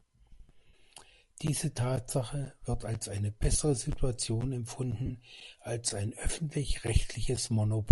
Diese Tatsache wird als eine bessere Situation empfunden als ein öffentlich-rechtliches Monopol.